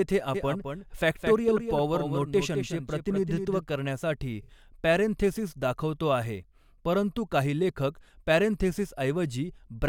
येथे आपण factorial power नोटेशनचे प्रतिनिधित्व करण्यासाठी पॅरेंथेसिस दाखवतो आहे परंतु काही लेखक पॅरेंथेसिस ऐवजी